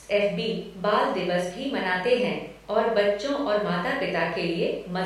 F B बाल दिवस भी मनाते हैं और बच्चों और माता पिता के लिए